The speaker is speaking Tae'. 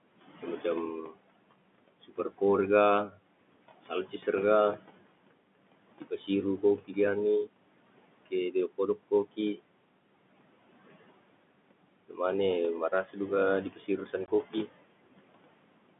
pamula biccu enang yato na pakandei na tomatuang ku. Baru ke rasa na memang sico'cok liu mo kandei enang selera ku liu mo kandei pamula biccu sae lako te enang iya mo ku porainna karna yamo tu ku kande karna naallian na tomatuangku ku kande sae lako kapoang ku makanya ke lama2 mo kandei ya